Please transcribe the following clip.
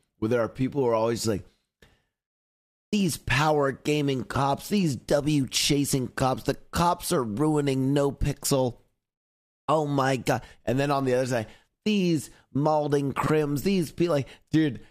where there are people who are always like, these power gaming cops, these W chasing cops, the cops are ruining NoPixel. Oh my God. And then on the other side, these malding crims, these people like, dude,